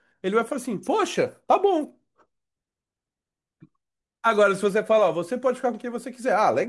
Ele vai falar assim, poxa, tá bom. Agora, se você falar, ó, você pode ficar com quem você quiser. Ah,